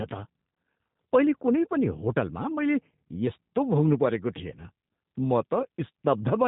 त, पहिले कुनै पनि होटलमा मैले यस्तो भोग्नु परेको थिएन। म त स्तब्ध